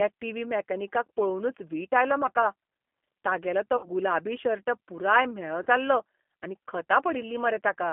त्या टीव्ही मॅकॅनिकाक पळोवनूच वीट आयलो म्हाका. तागेलो तो गुलाबी शर्ट पुराय म्हेळो जाल्लो आनी खतां पडिल्लीं मरे ताका.